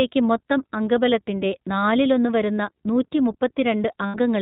മൊത്തം അംഗബലത്തിന്റെ നാലിലൊന്ന് വരുന്ന നൂറ്റിമുപ്പത്തിരണ്ട് അംഗങ്ങളെ